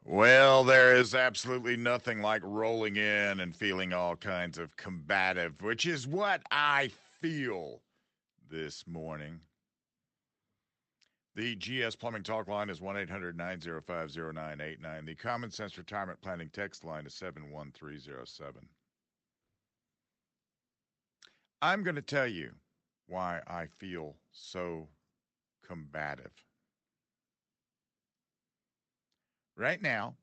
Well, there is absolutely nothing like rolling in and feeling all kinds of combative, which is what I feel this morning. The GS Plumbing Talk line is 1 800 905 0989. The Common Sense Retirement Planning text line is 71307. I'm going to tell you why I feel so combative. right now